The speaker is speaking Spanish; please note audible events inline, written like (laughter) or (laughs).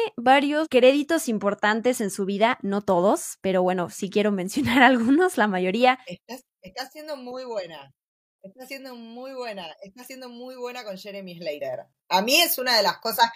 varios créditos importantes en su vida, no todos, pero bueno, si quiero (laughs) mencionar algunos, la mayoría. Está siendo muy buena. Está siendo muy buena, está siendo muy buena con Jeremy Slater. A mí es una de las cosas